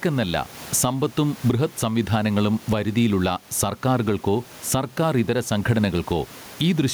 അവർക്കെന്നല്ല സമ്പത്തും ബൃഹദ് സംവിധാനങ്ങളും വരുതിയിലുള്ള സർക്കാറുകൾക്കോ സർക്കാറിതര സംഘടനകൾക്കോ ഈദൃശ